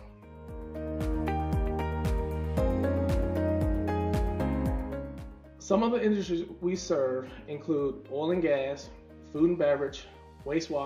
Some of the industries we serve include oil and gas, food and beverage, wastewater,